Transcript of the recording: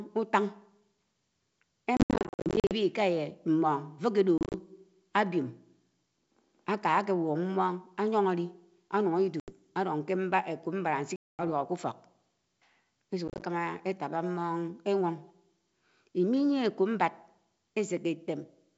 után ámágwó ini ébihi ká mmóñ àfò ákè dòrò ábiòn ákè wùk mmón ányióñ ádi ádi dòd ádóñ ké ákè mbád siki. Diódiógó k’ùfok ésùk ékámá étápá mmóñ énwóñ. Iminyié ákò mbád éséké tém,